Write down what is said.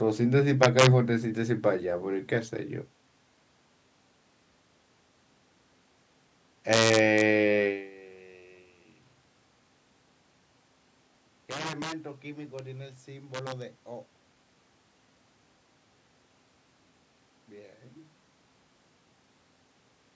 Fotosíntesis para acá y fotosíntesis para allá, pero qué sé yo. Eh, ¿qué elemento químico tiene el símbolo de O? Bien,